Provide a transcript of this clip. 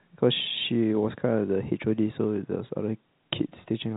cause she was kind of the H_O_D so there was other kids teaching